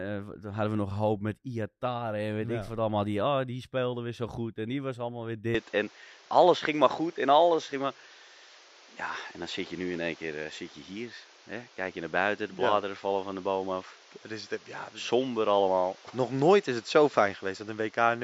eh, dan hadden we nog hoop met Iatare en weet ik wat allemaal. Die, oh, die speelde weer zo goed en die was allemaal weer dit. En alles ging maar goed en alles ging maar... Ja, en dan zit je nu in één keer eh, zit je hier. Hè? Kijk je naar buiten, de bladeren vallen van de boom af. Dat is het, eh, ja, allemaal. Nog nooit is het zo fijn geweest dat een WK in de